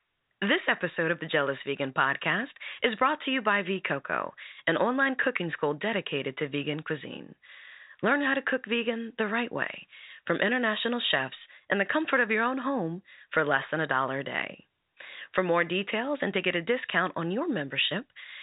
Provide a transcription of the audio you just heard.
This episode of the Jealous Vegan Podcast is brought to you by VeeCoco, an online cooking school dedicated to vegan cuisine. Learn how to cook vegan the right way from international chefs in the comfort of your own home for less than a dollar a day. For more details and to get a discount on your membership,